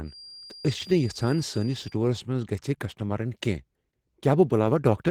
تہٕ ٲسۍ چِھنہٕ یژھان سٲنس سٹورس منٛز گژِھہٕ کسٹمرن کینٛہہ، کیا بہٕ بلاوا ڈاکٹر